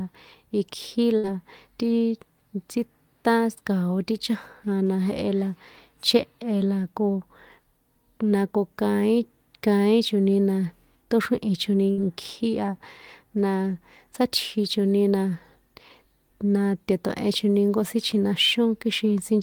ikji la tiiiii, tsíṭákao̱ ti chájan na jehe la chéhe̱ la ko, na ko kaín, kaín chonina ṭóxríhi̱n choni kjí a, na sátji choni na, na te̱tue̱hen choni nko sin chjinaxón kixin